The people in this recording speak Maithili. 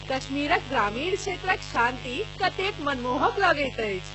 कश्मीरक ग्रामीण क्षेत्रक शान्ति कतेक मनमोहक लगैत अछि।